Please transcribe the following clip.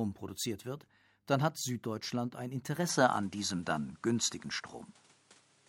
produziert wird, dann hat Süddeutschland ein Interesse an diesem dann günstigen Strom.